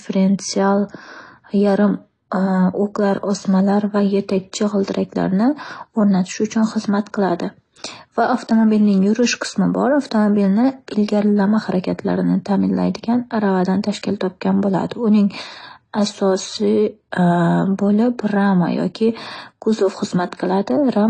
differensiyal yarim o'qlar osmalar va yetakchi g'ildiraklarni o'rnatish uchun xizmat qiladi. Va avtomobilning yurish qismi bor. Avtomobilni ilgarilama harakatlarini ta'minlaydigan aravadan tashkil topgan bo'ladi. Uning asosi bo'lib rama yoki kuzov xizmat qiladi.